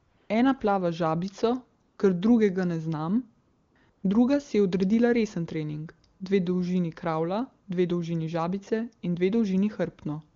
Ena plava žabico, 'ker drugega ne znam', druga si je odredila resen trening: 'dve dolžini kravla, dve dolžini žabice in dve dolžini hrbtno'.